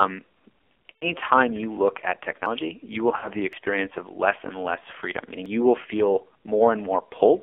um, anytime you look at technology, you will have the experience of less and less freedom, meaning you will feel more and more pulled